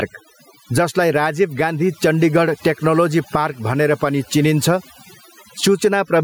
park, जसलाई Rajiv Gandhi Chandigarh technology park भनेर पनि चिनिन्छ, सूचना